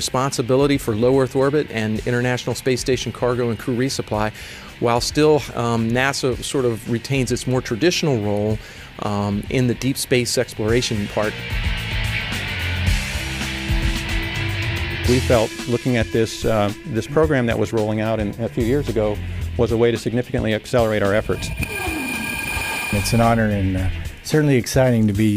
responsibility for low Earth orbit and International Space Station cargo and crew resupply while still um, NASA sort of retains its more traditional role um, in the deep space exploration part. We felt looking at this, uh, this program that was rolling out in, a few years ago was a way to significantly accelerate our efforts. It's an honor and uh, certainly exciting to be